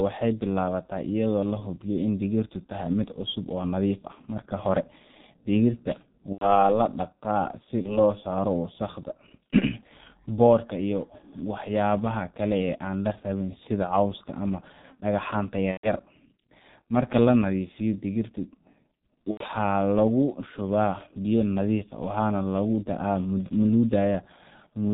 waxay bilaabataa iyadoo la hubiyo in digirtu tahay mid cusub oo nadiif ah. Marka hore digirta waa la dhaqaa si loo saaro wasakhda, boodhka iyo waxyaabaha kale ee aan la rabin sida cawska ama dhagxaanta yaryar. Marka la nadiifiyo kadib, digirta waxaa lagu shubaa biyo nadiif ah waxaana lagu daayaaa